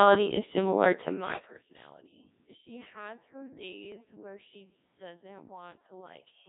is similar to my personality. She has her days where she doesn't want to like